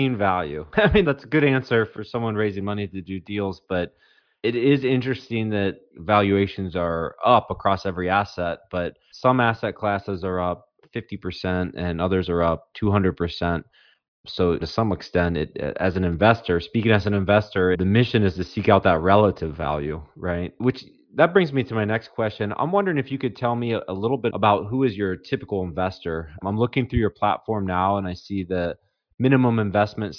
value. I mean, that's a good answer for someone raising money to do deals, but it is interesting that valuations are up across every asset, but some asset classes are up 50% and others are up 200%. So to some extent, it uh, as an investor, speaking as an investor, the mission is to seek out that relative value, right? Which that brings me to my next question. I'm wondering if you could tell me a, little bit about who is your typical investor. I'm looking through your platform now and I see the minimum investment